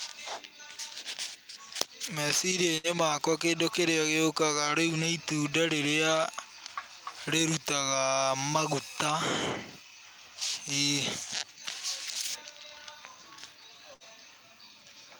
Meciria-inĩ makwa kĩrĩa gĩũkaga, rĩu nĩ itunda rĩrĩa rĩrutaga maguta.